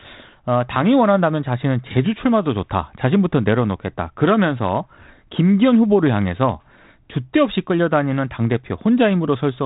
어, 당이 원한다면 자신은 제주 출마도 좋다. 자신부터 내려놓겠다. 그러면서 김기현 후보를 향해서 주대 없이 끌려다니는 당대표, 혼자 힘으로 설 수